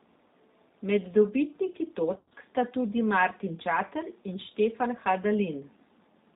Med dobitniki točk sta tudi Martin Čater in Štefan Hadalin.